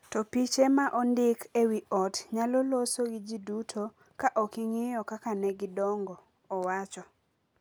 to piche ma ondiki e wi ot nyalo loso gi ji duto ka ok ing’iyo kaka ne gidongo, owacho.